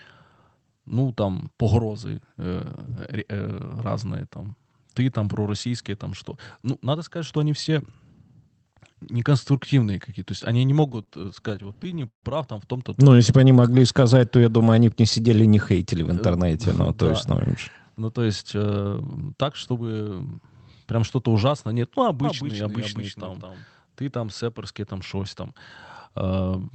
ну там погрозы э, э, разные там, ты там пророссийские там что. Ну надо сказать, что они все неконструктивные какие-то. То есть они не могут э, сказать, вот ты не прав там в том-то. Ну, если бы они могли сказать, то я думаю, они бы не сидели, не хейтили в э, интернете. Ну, то есть, ну, ну, то есть э, так, чтобы прям что-то ужасно нет. Ну, обычный, обычный там. Ты там сепарский, там шось там. Э,